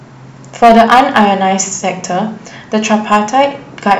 for the sector the tripartite